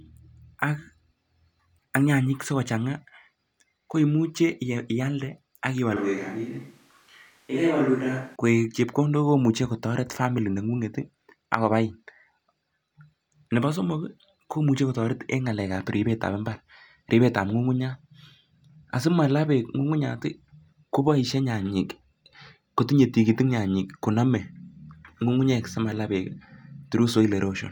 ak nyanyik sikochan'ga koimuche ialde ak iwal koik rapinik, yekaiwal koik chepkondok komuche kotoret family neng'ung'et ak kopai. Nepo somok komuche kotoret en ng'alekap ripetap mbar, ripetap ng'ung'unyat, asimala peek ng'ung'unyat, kopoisie nyanyik kotinye tigitik nyanyik konome ng'ungu'unyek simala peek through soil erosion.